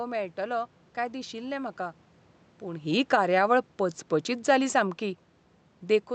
मेळटलो काय दिशिल्लें म्हाका, पूण ही कार्यावळ पचपचीत जाली सामकी, देखून